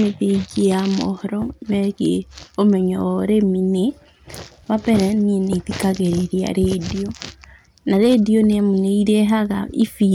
mĩthingĩ ya mohoro megiĩ ũmenyo wa ũrĩmĩ nĩ, wambere niĩ nĩthikagĩrĩria rĩndio, na rĩndio nĩ irehaga